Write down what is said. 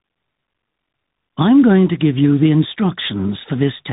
I'm going to give you the instructions for this